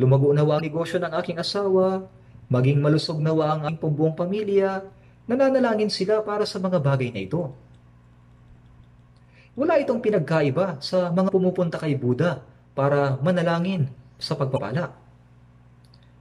Lumago nawa ang negosyo ng aking asawa, maging malusog nawa ang aking pambuong pamilya, nananalangin sila para sa mga bagay na ito. Wala itong pinagkaiba sa mga pumupunta kay Buddha para manalangin sa pagpapala.